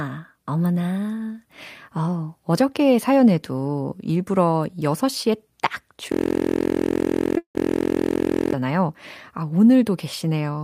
어머나. 어, 어저께 사연에도 일부러 6시에 딱 출근 계셨잖아요. 아, 오늘도 계시네요.